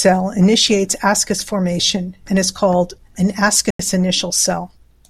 cell initiates ascus formation and is called an "ascus-initial" cell.